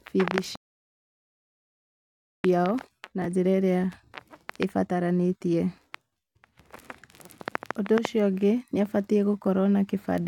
bithi ciao, na njĩra ĩrĩa ĩbataranĩtie. Ũndũ ũcio ũngĩ, nĩ abatiĩ gũkorwo na kĩbandĩ